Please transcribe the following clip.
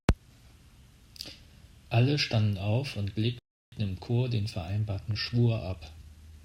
Alle standen auf und legten im Chor den vereinbarten Schwur ab.